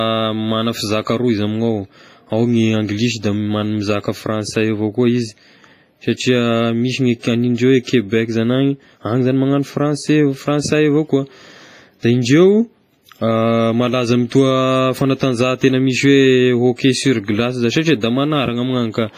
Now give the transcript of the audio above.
efa magna fizaka roy izy amign'ny ao, ao ny anglisy da man- mizaka fransay avao koa izy satria misy ny ky hanindreo hoe Quebec zagny agny, agny zagny magnano françai- fransay avao koa, da indreo malaza ame toa fanatanjahantena misy hoe hokey sur glace zashy satria da magnara moa ny amign'any ka,